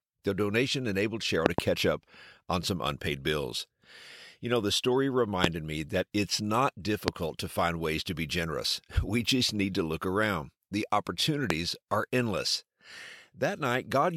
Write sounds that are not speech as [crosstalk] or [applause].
The donation enabled Cheryl to catch up on some unpaid bills. You know, the story reminded me that it's not difficult to find ways to be generous. [laughs] We just need to look around. The opportunities are endless. That night, God